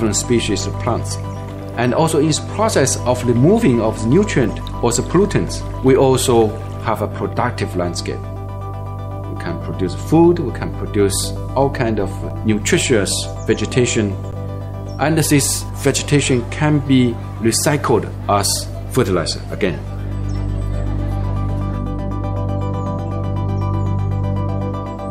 species of plants. And also in the process of removing of the nutrient or the pollutants, we also have a productive landscape. We can produce food, we can produce all kind of nutritious vegetation. And this vegetation can be recycled as fertilizer again.